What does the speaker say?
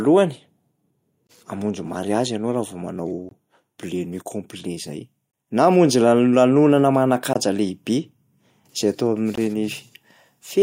voalohany, hamonjy mariazy ianao raha vao manao bleu nuit complet zay na hamonjy la- lanonana manan-kaja lehibe zay atao amin'ireny f-